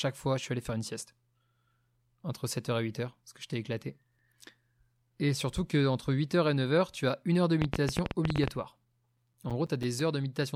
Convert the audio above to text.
chaque fois, je suis allé faire une sieste. Entre 7h et 8h, parce que je t'ai éclaté. Et surtout que entre 8h et 9h, tu as une heure de méditation obligatoire. En gros, t'as des heures de méditation